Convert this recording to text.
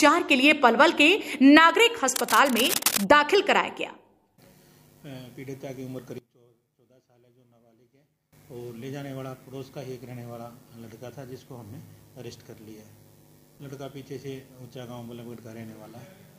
उपचार के लिए पलवल के नागरिक अस्पताल में दाखिल कराया गया पीड़िता की उम्र करीब चौदह साल है जो नाबालिग है और ले जाने वाला पड़ोस का एक रहने वाला लड़का था जिसको हमने अरेस्ट कर लिया है लड़का पीछे से ऊंचा गांव बल्लभगढ़ का रहने वाला है